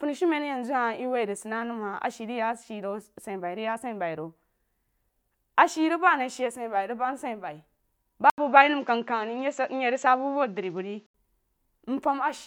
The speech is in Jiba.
funshumen a jenzu hahi ye waí ríg sid nam hahi a she rig ya she ro a sai bai rig ya asai boí ro a she rig ban si she a sai bai rig ban a sai bai ba bəg bai nəm kəng kəg ri asa nyei rig sa bu a bu dri bəg re nfum a she